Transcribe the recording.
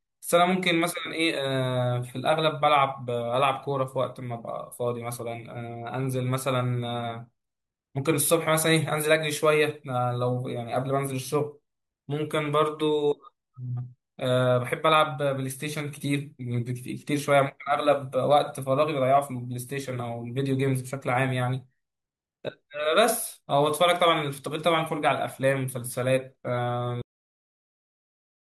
بس أنا ممكن مثلا إيه آه، في الأغلب بلعب ألعب كورة في وقت ما أبقى فاضي مثلا آه، أنزل مثلا آه، ممكن الصبح مثلا إيه أنزل أجري شوية آه، لو يعني قبل ما أنزل الشغل ممكن برضو آه، بحب ألعب بلاي ستيشن كتير كتير شوية ممكن أغلب وقت فراغي بضيعه في البلاي ستيشن أو الفيديو جيمز بشكل عام يعني بس او اتفرج طبعا التقييم طبعا فرجة على الافلام مسلسلات آه،